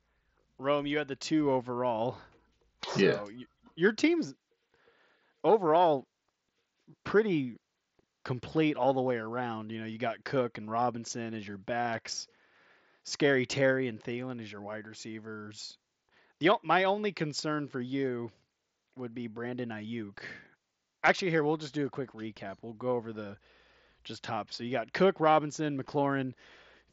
Rome, you had the two overall. So yeah. You, your team's overall pretty complete all the way around. You know, you got Cook and Robinson as your backs, Scary Terry and Thielen as your wide receivers. The my only concern for you would be Brandon Aiyuk. Actually, here we'll just do a quick recap. We'll go over the just top. So you got Cook, Robinson, McLaurin,